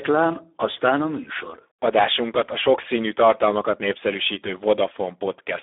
reklám, aztán a műsor. Adásunkat a sokszínű tartalmakat népszerűsítő Vodafone Podcast